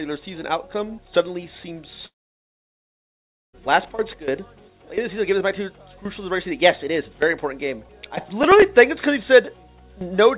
regular season outcome suddenly seems so last part's good. Late in the season, a game of this magnitude is crucial to the regular season. Yes, it is. It's a very important game. I literally think it's because he said, no